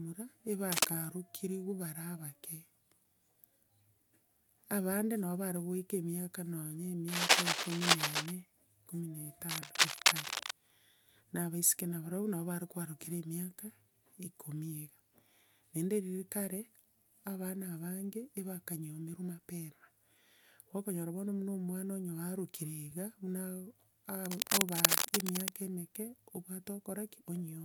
omomura, eba akaarokirwe bare abake. abande nabo bare goika emiaka nonya emiaka ikomo na enne, ikomi na etano riria kare. Na abaiseke nabarobwo, nabo bare koarekerwa emiaka, ikomi iga. Naende riria kare, abana abange, ebakanyiomirwe mapema, okonyora buna omwana onya oarokire iga, buna ab- obaa emiaka emeke obwata okora ki? Onyiomwa.